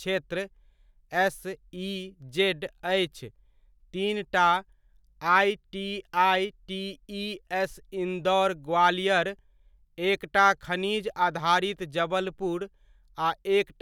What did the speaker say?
क्षेत्र एस.इ.जेड.अछि, तीनटा आइ.टी.आइ.टी.इ.एस.इन्दौर ग्वालियर, एकटा खनिज आधारित जबलपुर आ एकटा